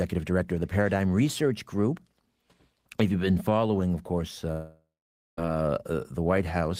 executive director of the Paradigm Research Group. If you've been following, of course, uh, uh, uh the White House,